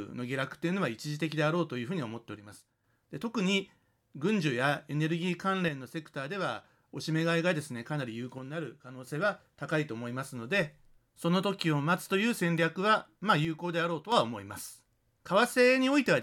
の下落というのは一時的であろうというふうに思っております。で特に軍需やエネルギー関連のセクターでは、おしめ買いがですね、かなり有効になる可能性は高いと思いますので、その時を待つという戦略は、まあ有効であろうとは思います。為替においては